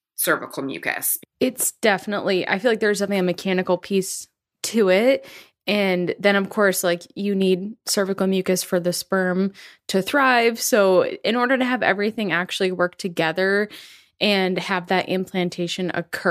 cervical mucus. It's definitely, I feel like there's definitely a mechanical piece to it. And then, of course, like you need cervical mucus for the sperm to thrive. So, in order to have everything actually work together and have that implantation occur,